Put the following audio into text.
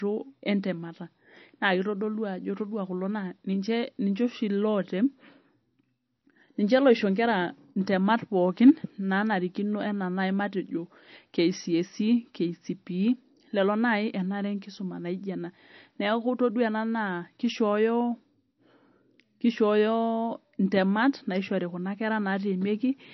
entemata naa kitodolu Ajo ore kulo naa ninche oshi lootem ninche loisho Nkera ntemat pookin naa narikino matejo naaji enaa K.C.S.E K.C.P.E lelo naaji enare tenkisuma naijio ena neeku ore ena kishoyo ntemat naoshori Kuna kera natemieki